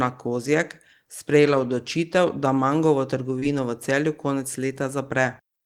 Kozjek, sprejela odločitev, da Mangovo trgovino v Celju konec leta zapre.